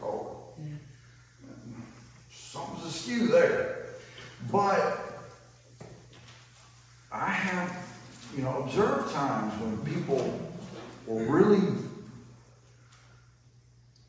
holy. Yeah. Something's askew there. But I have, you know, observed times when people were really,